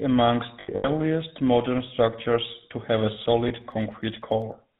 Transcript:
amongst the earliest modern structures to have a solid concrete core.